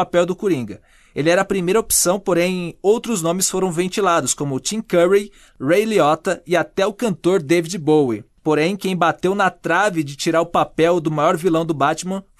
papel do Coringa. Ele era a primeira opção, porém outros nomes foram ventilados, como Tim Curry, Ray Liotta e até o cantor David Bowie. Porém, quem bateu na trave de tirar o papel do maior vilão do Batman